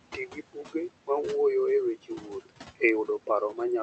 Ti gi buge mawuoyo e weche wuoth e yudo paro manyalo